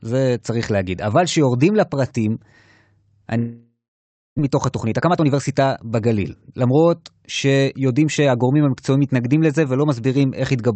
זה צריך להגיד. אבל כשיורדים לפרטים, מתוך התוכנית, הקמת אוניברסיטה בגליל, למרות שיודעים שהגורמים המקצועיים מתנגדים לזה ולא מסבירים איך התגברו